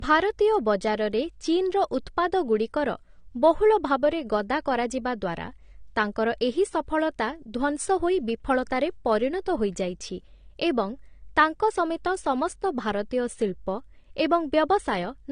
ଭାରତୀୟ ବଜାରରେ ଚୀନ୍‌ର ଉତ୍ପାଦଗୁଡ଼ିକର ବହୁଳ ଭାବରେ ଗଦା କରାଯିବା ଦ୍ୱାରା, ତାଙ୍କର ଏହି ସଫଳତା ଧ୍ୱଂସ ହୋଇ ବିଫଳତାରେ ପରିଣତ ହୋଇଯାଇଛି ଏବଂ ତାଙ୍କ ସମେତ ସମସ୍ତ ଭାରତୀୟ ଶିଳ୍ପ ଏବଂ ବ୍ୟବସାୟ